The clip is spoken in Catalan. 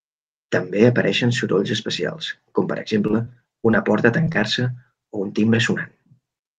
També apareixen sorolls especials, com per exemple, una porta tancar-se o un timbre sonant.